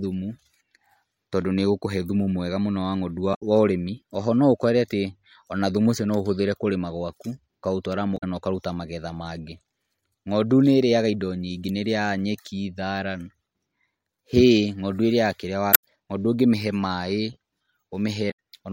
thumu tondũ nĩ ĩgũkũhe thumu mwega mũno wa ng'ondu wa ũrĩmi. O ho no ũkore atĩ ona thumu ũcio no ũhũthĩre kũrĩma gwaku, ũkaũtwara mügũnda na ũkaruta magetha mangĩ. Ng'ondu nĩ ĩrĩaga indo nyingĩ, nĩ ĩrĩaga nyeki, thara hay ng'ondu ĩrĩaga kĩrĩa Ng'ondu ũngĩmĩhe maĩ, ũmĩhe ona